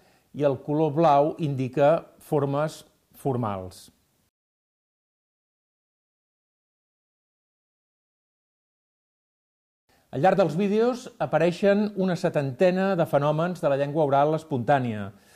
i el color blau indica formes formals. Al llarg dels vídeos apareixen una setantena de fenòmens de la llengua oral espontània,